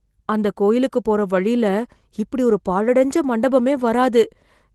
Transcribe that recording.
அந்த கோயிலுக்குப் போற வழில இப்படி ஒரு பாழடைஞ்ச மண்டபமே வராது.